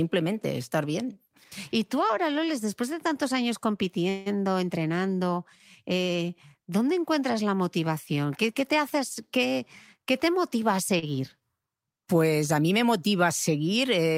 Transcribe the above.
Simplemente estar bien. Y tú ahora, Loles, después de tantos años compitiendo, entrenando, eh, ¿dónde encuentras la motivación? ¿Qué, te haces, qué, te motiva a seguir? Pues a mí me motiva a seguir